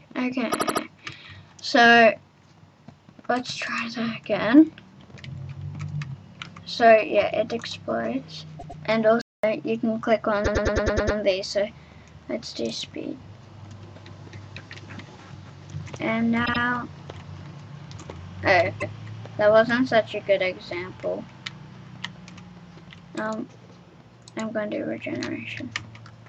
Okay, so let's try that again. So yeah, it explodes. And also you can click on these, so let's do speed and now oh that wasn't such a good example um I'm going to do regeneration